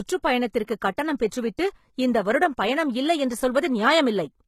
சுற்றுப் பயணத்திற்கு கட்டணம் பெற்று விட்டு, இந்த வருடம் பயணம் இல்லை என்று சொல்வது நியாயமில்லை